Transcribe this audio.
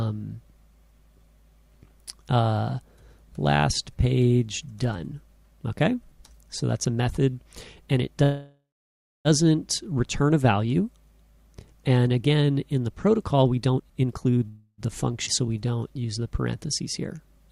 um, uh, last page done. Okay. So that's a method and it doesn't return a value. And again, in the protocol, we don't include the function so we don't use the parentheses here,